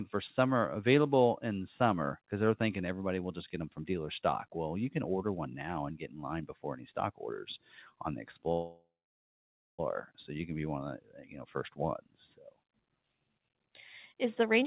for summer available in summer because they're thinking everybody will just get them from dealer stock well you can order one now and get in line before any stock orders on the explorer so you can be one of the you know first ones so is the Ranger